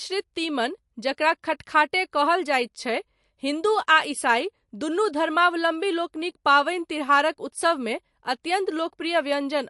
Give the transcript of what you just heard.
मिश्रित तीमन, जकरा खटखाटे कहल जाइत छैक, हिन्दू आ ईसाइ, दुनू धर्मावलम्बीलोकनिक पाबनि तिहारक उत्सवमे अत्यन्त लोकप्रिय व्यञ्जजन